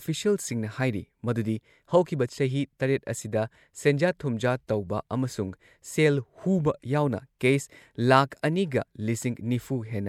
ꯑꯣꯐꯤꯁ꯭ꯌꯦꯜꯁꯤꯡꯅ ꯍꯥꯢꯔꯤ ꯃꯗꯨꯗꯤ ꯍꯧꯈꯤꯕ ꯆꯍꯤ ꯇꯔꯦꯠ ꯑꯁꯤꯗ ꯁꯦꯟꯖꯥ ꯊꯨꯝꯖꯥ ꯇꯧꯕ ꯑꯃꯁꯨꯡ ꯁꯦꯜ ꯍꯨꯕ ꯌꯥꯎꯅ ꯀꯦꯁ ꯂꯥꯈ ꯑꯅꯤꯒ ꯂꯤꯁꯤꯡ ꯅꯤꯐꯨ ꯍꯦꯟꯅ